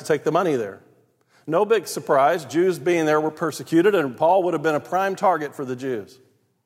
to take the money there. No big surprise, Jews being there were persecuted, and Paul would have been a prime target for the Jews.